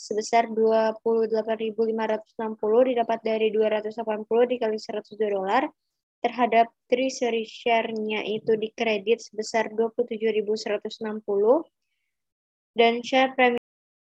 sebesar 28.560 didapat dari 280 dikali 100 dolar terhadap treasury share-nya itu di kredit sebesar 27.160 dan share premium treasury-nya